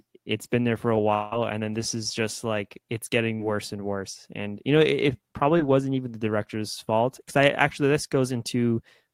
it's been there for a while and then this is just like it's getting worse and worse and you know it, it probably wasn't even the director's fault because i actually this goes into